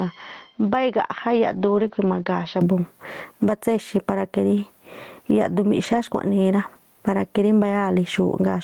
mbá igaꞌjá yaꞌduun ríꞌkhui̱ ma̱ga̱a̱n xa̱bu̱, mbá tséxi̱ para que rí, yaꞌdu miꞌxá xkhua̱nii para que rí mba̱yaa̱le xu̱u̱ꞌ.